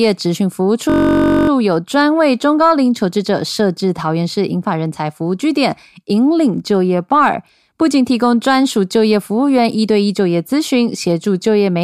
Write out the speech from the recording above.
业咨询服务处有专为中高龄求职者设置桃园市银法人才服务据点，引领就业 BAR，不仅提供专属就业服务员一对一就业咨询，协助就业媒